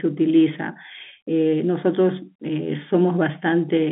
se utiliza. Eh, nosotros eh, somos bastante